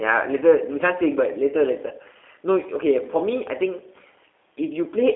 ya later we can sing but later later no okay for me I think if you play